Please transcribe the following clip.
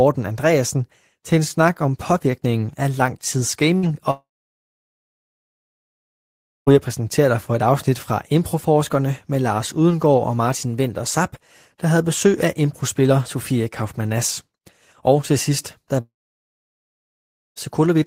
Morten Andreasen til en snak om påvirkningen af langtids gaming og kunne jeg præsentere dig for et afsnit fra Improforskerne med Lars Udengård og Martin Winter Sap, der havde besøg af improspiller Sofie Kaufmann Nass. Og til sidst, der Sokolovits,